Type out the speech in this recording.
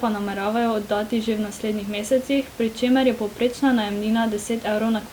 pa nameravajo oddati že v naslednjih mesecih, pri čemer je povprečna najemnina deset evrov na